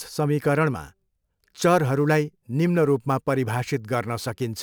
समीकरणमा चरहरूलाई निम्न रूपमा परिभाषित गर्न सकिन्छ।